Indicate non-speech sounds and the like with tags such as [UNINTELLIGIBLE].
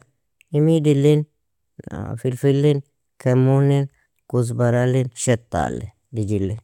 [UNINTELLIGIBLE] imidilin filfilin, kemunin, kuzbaralin, shattali, dijili.